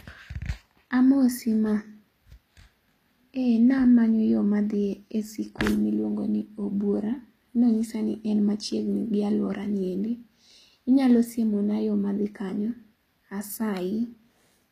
amosi ma, ee namanyo yoo madhi esikul miluongo ni Obuora, nonyisa ni en machiegni gi aluora niendi, inyalo siemo na yoo madhi kanyo? asai